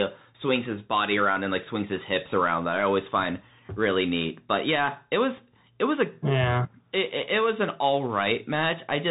swings his body around and like swings his hips around that i always find really neat but yeah it was it was a yeah it, it was an all right match i